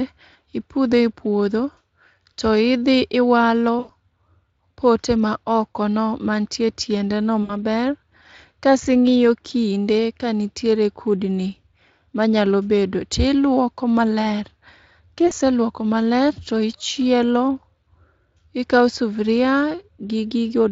ipudhe e puodho to idhi iwalo pote ma oko no mantie e tiende no maber. Kasing'iyo kinde ka nitiere kudni manyalo bedo, tiluoko maler. Kiseluoko maler to ichielo, ikawo sufria gi gigo